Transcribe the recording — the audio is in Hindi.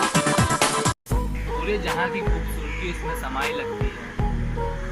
पूरे जहाँ की खूबसूरत क्योंकि इसमें समाई लगती है उनके